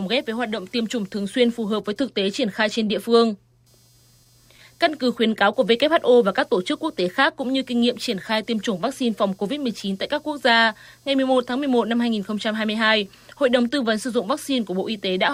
ghép với hoạt động tiêm chủng thường xuyên phù hợp với thực tế triển khai trên địa phương. Căn cứ khuyến cáo của WHO và các tổ chức quốc tế khác cũng như kinh nghiệm triển khai tiêm chủng vaccine phòng COVID-19 tại các quốc gia, ngày 11 tháng 11 năm 2022, Hội đồng Tư vấn Sử dụng Vaccine của Bộ Y tế đã